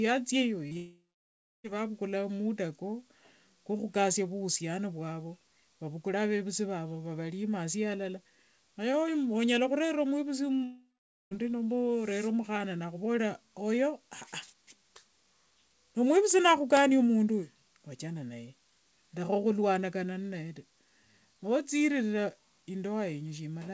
athia eyi, vuri sivavukula muda kwokhukasia vukhusiano vwavu taa, vavukure avevusi vavu vavarimasie alala, onyala khurerera mwivusi omusiani undi nomba orere mukhana nakhulorera, oyo. Nomwivusi nakhukania mundu oyo wachana na yeye, rekha khulwanakana ninaye taa, wothirira indoa yenyu simalanga